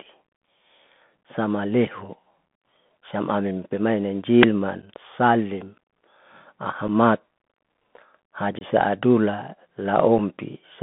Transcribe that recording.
samalehu siam anin pemainlem, jilman salim ahamat haji saadula laompi siam